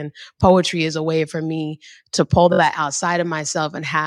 And poetry is a way for me to pull that outside of myself and